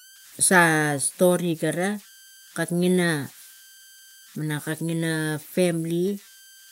sa stori kak ina, malang kak ina famili